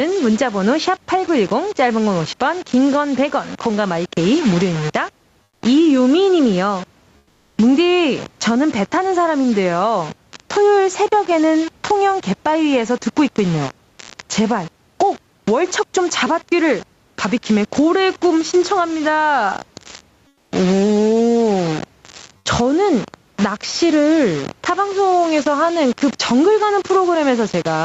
문자번호 샵8910 짧은 건 50원 긴 건 100원 콩과 마이케이 무료입니다. 이유미 님이요. 뭉디, 저는 배 타는 사람인데요. 토요일 새벽에는 통영 갯바위에서 듣고 있고 있네요. 제발 꼭 월척 좀 잡았기를 바비킴의 고래의 꿈 신청합니다. 오. 저는 낚시를 타방송에서 하는 그 정글 가는 프로그램에서 제가